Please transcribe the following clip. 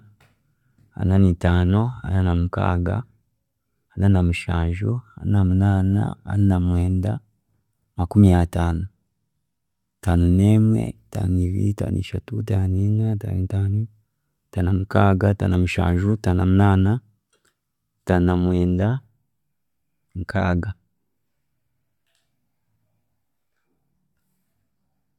ana niitaano, ana namukaaga, ana namushanju, ana namunaana, ana namwenda makumi ataano, ataano nemwe, ataano niibiri, ataano nishatu, ataano niina, ataano niitaano, ataano namukaaga, ataano namushanju, ataano namuna, taano namwenda nkaaga.